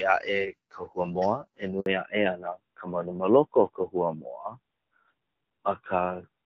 aʻe ka huamoa, e nui aʻe ana ka manu maloko o ka hua moa akā